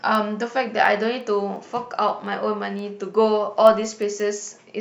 um the fact that I don't need to fork out my own money to go all these places